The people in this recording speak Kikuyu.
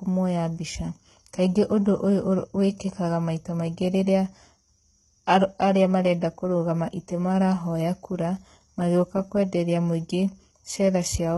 kũmwoya mbica. Kaingĩ ũndũ ũyũ wĩkĩkaga maita maingĩ rĩrĩa arĩa marenda kũrũgama itĩ marahoya kura magĩũka kwenderia mũingĩ cera ciao